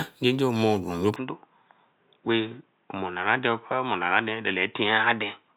omor owekindo wey kuma aden tira aden